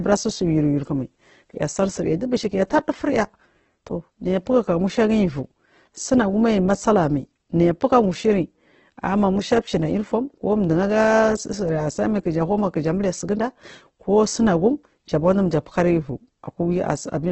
bura sun suyu yurkmai keyasar sirai dubuci iya tar dufur yar tw nayi buku kaka mushagiyi ivu sunagum ai masalamai nayi buku gushiayi a ma musha cina uniform ku duu aga assignment ko home work kija mute siginda ko sunagum in ja fukari ivu aku abunan